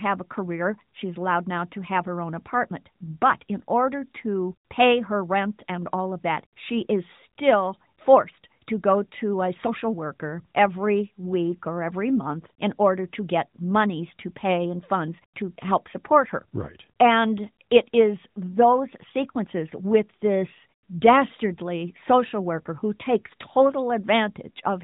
have a career. She's allowed now to have her own apartment. But in order to pay her rent and all of that, she is still forced to go to a social worker every week or every month in order to get monies to pay and funds to help support her. Right. And it is those sequences with this dastardly social worker who takes total advantage of